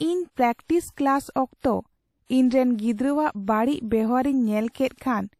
ᱤᱧ practice class ᱚᱠᱛᱚ ᱤᱧ ᱨᱮᱱ ᱜᱤᱫᱽᱨᱟᱹᱣᱟᱜ ᱵᱟᱹᱲᱤᱡ ᱵᱮᱣᱦᱟᱨ ᱤᱧ ᱧᱮᱞ ᱠᱮᱫ ᱠᱷᱟᱱ